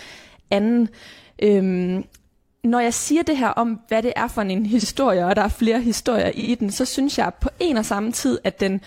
anden. Øhm, når jeg siger det her om, hvad det er for en historie, og der er flere historier i den, så synes jeg på en og samme tid, at den